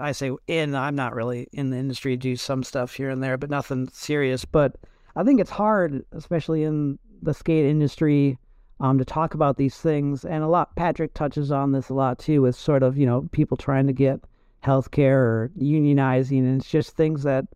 I say in. I'm not really in the industry. do some stuff here and there, but nothing serious. But I think it's hard, especially in the skate industry, um, to talk about these things. And a lot Patrick touches on this a lot too, with sort of you know people trying to get healthcare or unionizing, and it's just things that